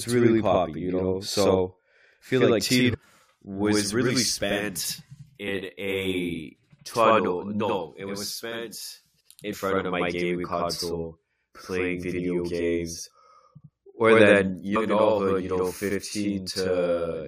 really popping. You know, so I feel like teenhood was really spent in a tunnel. No, it was spent in front of my gaming console playing video games or then, young adulthood, you know, 15 to